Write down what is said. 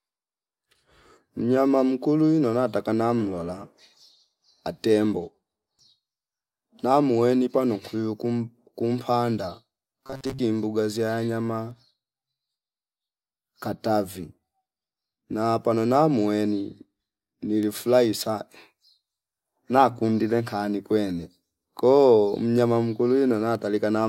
Mnyama mkulwi nona atakanam nyola atembo namuweni pano kulu kum- kumpanda katiki mbuga zia nyama Katavi na panona muweni nilifurahi saa nna kundile kani kwene koo mnyama mkuliwino nona talika na